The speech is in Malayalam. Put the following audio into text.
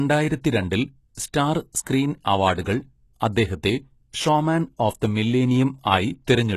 രണ്ടായിരത്തിരണ്ടിൽ സ്റ്റാർ സ്ക്രീൻ അവാഡുകൾ അദ്ദേഹത്തെ 'ഷോമാൻ ഓഫ് ദ മില്ലേനിയം' ആയി തിരഞ്ഞെടുത്തു.